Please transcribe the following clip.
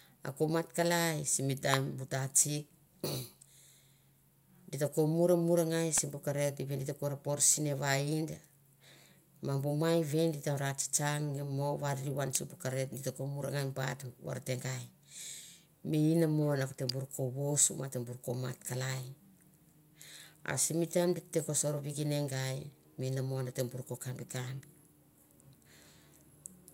A ko mat kalai sim taim bu tatsik di ta ko murmuranggai sim bu karot di ta porpor sinavai in. Ma bu mai ive di tara tsatsang nge mo var riu an sim bu karot gi te ko mur nge bait vorte ngai. A sim taim di te bor ko vous ma a te bor ko mat kolai. A simi taim di te ko sorvikine ngai, mi inomon ate bor ko kambi kambi.